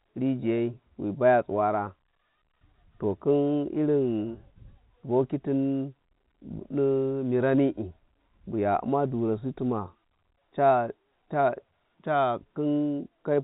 rijiyai wi baya, tsuwaara to khin irin bokika ni mirani i buya u' ma durasi tuma ca- ta- khin kailpun